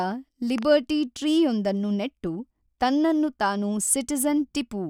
liberty ಟ್ರೀಯೊಂದನ್ನು ನೆಟ್ಟು ತನ್ನನ್ನು ತಾನು ಸಿಟಿಜನ್ ಟಿಪೂ